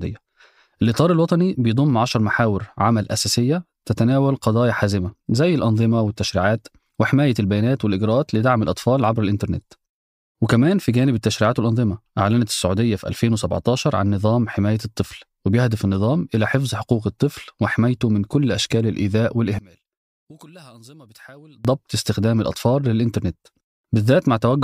الإطار الوطني بيضم 10 محاور عمل أساسية تتناول قضايا حازمة زي الأنظمة والتشريعات وحماية البيانات والإجراءات لدعم الأطفال عبر الإنترنت. وكمان في جانب التشريعات والأنظمة أعلنت السعودية في 2017 عن نظام حماية الطفل وبيهدف النظام إلى حفظ حقوق الطفل وحمايته من كل أشكال الإيذاء والإهمال وكلها أنظمة بتحاول ضبط استخدام الأطفال للإنترنت بالذات مع توجه